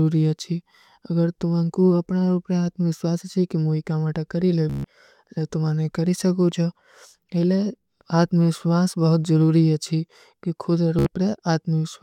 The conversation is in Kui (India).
ଜରୂରୀ ହୈ। ଅଗର ତୁମ୍ହାଂ କୋ ଅପନା ରୂପରେ ଆତ୍ମଵିଶ୍ଵାସ ହୈ କି ମୁଝେ ଯେ କାମା ତା କରୀ ଲେଵୀ, ଜବ ତୁମ୍ହାଂନେ କରୀ ସକୋ ଜା। ଇଲିଏ ଆତ୍ମଵିଶ୍ଵାସ ବହୁତ ଜରୂରୀ ହୈ କି ଖୁଦ ରୂପରେ ଆତ୍ମଵିଶ୍ଵାସ